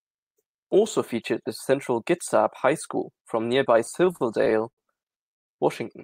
Also featured is Central Kitsap High School, from nearby Silverdale, Washington.